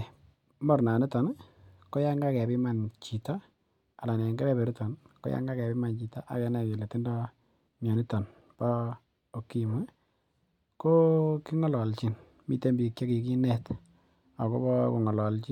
Mornaniton oh ko yan kakepiman chito anan en kebeberiton ko yan kakepiman chito akenai kele tindoo mioniton bo ukimwi ko kong'olonchin miten biik chekikinet akobo kong'olonchi